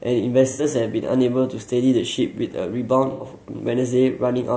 and investors have been unable to steady the ship with a rebound of Wednesday running out